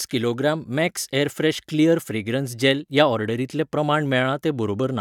Kilogram Max Airfresh clear fragrance gel ह्या ऑर्डरींतलें प्रमाण मेळ्ळां तें बरोबर ना.